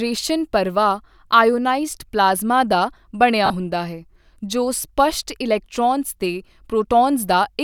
accretion ਪ੍ਰਵਾਹ ionised plasma ਦਾ ਬਣਿਆ ਹੁੰਦਾ ਹੈ, ਜੋ ਸਪੱਸ਼ਟ ਇਲੈਕਟ੍ਰੌਨਜ਼ ਤੇ ਪ੍ਰੋਟੋਨਜ਼ ਦਾ